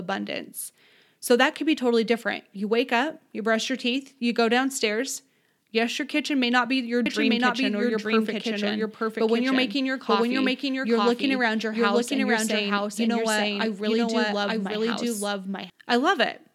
abundance? So that could be totally different. You wake up, you brush your teeth, you go downstairs, Yes, your kitchen may not be your dream kitchen or your perfect kitchen, but when you're making your coffee, you're looking around your house and you're saying, you know what? I really do love my house. I love it.